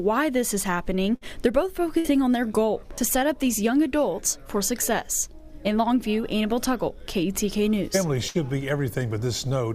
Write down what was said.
why this is happening, they're both focusing on their goal to set up these young adults for success. In Longview, Annabelle Tuggle, KETK News. Families should be everything but this note.